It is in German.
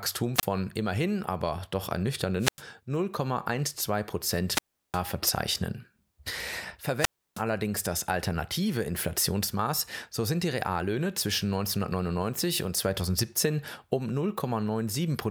Lohnwachstum von immerhin, aber doch ernüchternden 0,12 Prozent verzeichnen. Verwendet allerdings das alternative Inflationsmaß, so sind die Reallöhne zwischen 1999 und 2017 um 0,97